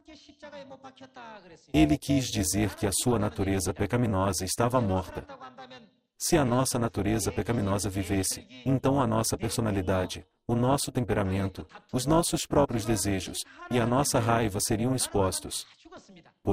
Ele quis dizer que a sua natureza pecaminosa estava morta. Se a nossa natureza pecaminosa vivesse, então a nossa personalidade, o nosso temperamento, os nossos próprios desejos e a nossa raiva seriam expostos.